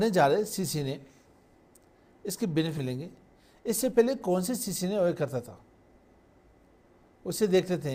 जा रहे हैं सी ने इसके बेनिफिट्स मिलेंगे इससे पहले कौन से सी ने अवे करता था उसे देख लेते हैं